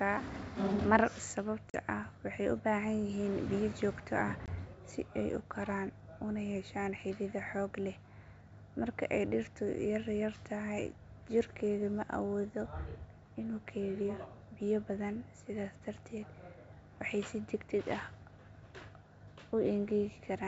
mar sababtoo ah waxay u baahan yihiin biyo joogto ah si ay u koraan una yeeshaan xidido xoog leh. Marka ay dhirtu yaryar tahay jirkeedu ma awoodin inuu kaydiyo biyo badan sidaas darteed waxay si degdeg ah u engegi karaan